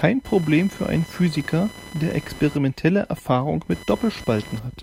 Kein Problem für einen Physiker, der experimentelle Erfahrung mit Doppelspalten hat.